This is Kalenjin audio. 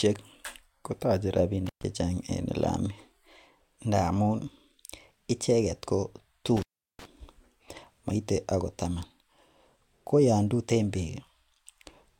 tiptem en olemenye komii ng'uany missing'. En olaa menye ko ilbanurabiskek che tos kityo. Laini en oldo age yemo Chang' beek ko komuch agot koit rapishek